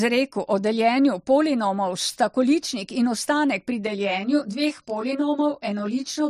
izreku o deljenju polinomov sta količnik in ostanek pri deljenju dveh polinomov enolično